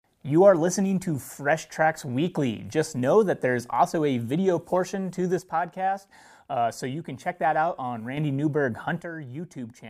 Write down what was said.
You are listening to Fresh Tracks Weekly. Just know that there's also a video portion to this podcast, uh, so you can check that out on Randy Newberg Hunter YouTube